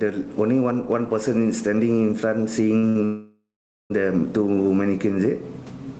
the only one one person is standing in front seeing the two mannequin is it